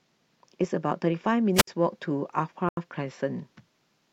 it's about thirty five minutes' walk to Alkaff Crescent